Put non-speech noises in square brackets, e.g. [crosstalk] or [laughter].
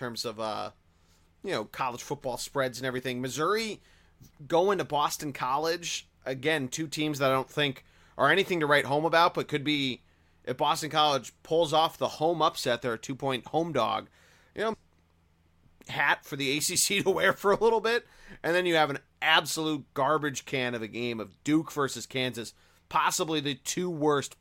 terms of, uh, you know, college football spreads and everything. Missouri going to Boston College again, two teams that I don't think are anything to write home about, but could be if Boston College pulls off the home upset, they're a two point home dog. You know, hat for the ACC [laughs] to wear for a little bit, and then you have an absolute garbage can of a game of Duke versus Kansas possibly the two worst